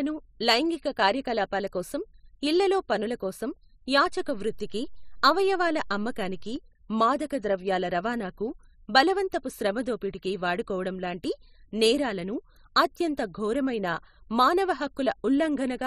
లైంగిక కార్యకలాపాల కోసం, ఇళ్ళలో పనులకోసం, యాచక వృత్తికి, అవయవాల అమ్మకానికి, మాదక ద్రవ్యాల రవాణాకు, బలవంతపు శ్రమ దోపిడీకి వాడుకోవటం లాంటి నేరాలను అత్యంత ఘోరమైన మానవ హక్కుల ఉల్లంఘనగా